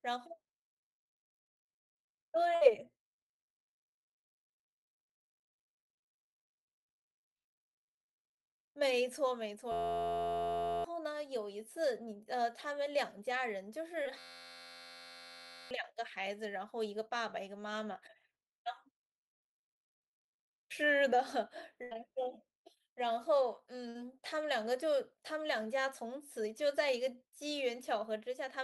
然后对，没错，没错，后呢，有一次你呃，他们两家人，就是两个孩子，然后一个爸爸，一个妈妈。是的，然。然后，嗯，他们两个就，他们两家从此就在一个机缘巧合之下，他